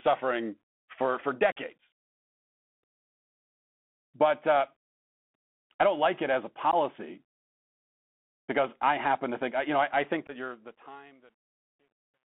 suffering for, for decades. But uh, I don't like it as a policy because I happen to think, you know, I, I think that you're, the time that kids spend